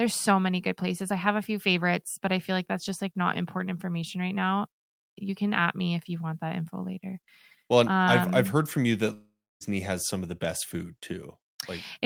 There's so many good places. I have a few favorites, but I feel like that's just like not important information right now. You can at me if you want that info later. Well, um, I've I've um heard from you that Disney has some of the best food too. Like